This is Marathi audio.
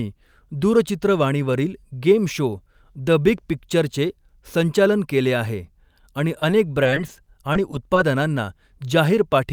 दूरचित्रवाणीवरील गेम शो, द बिग पिक्चरचे संचालन केले आहे आणि अनेक ब्रॅंड्स् आणि उत्पादनांना जाहीर